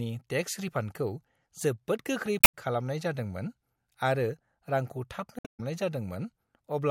tax रिफान्डखौ जोबोद गोख्रै खालामनाय जादोंमोन, आरो रांखौ थाबनो खालामनाय जादोंमोन, अब्ला